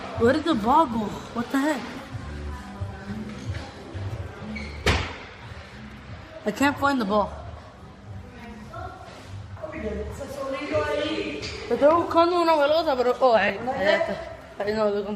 Where did the ball go? What the heck? I can't find the ball. I colocando uma lousa, bro. Oh, aí, aí,